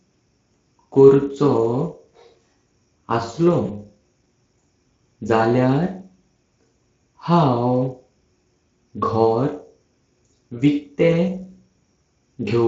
करचो आयस। असलो जाल्यार हांव घर विकतें